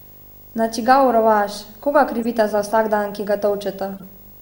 Na čigav rovaš, koga krivita za vsakdan, ki ga tolčeta?